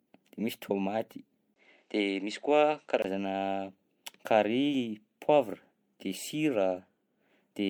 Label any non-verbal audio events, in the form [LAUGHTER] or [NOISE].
misy tômaty de misy koa karazana [NOISE] carry, poavra de sira, de